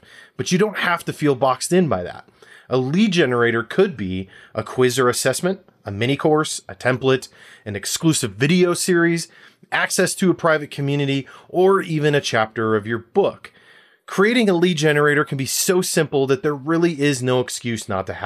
but you don't have to feel boxed in by that. A lead generator could be a quiz or assessment, a mini course, a template, an exclusive video series, access to a private community, or even a chapter of your book. Creating a lead generator can be so simple that there really is no excuse not to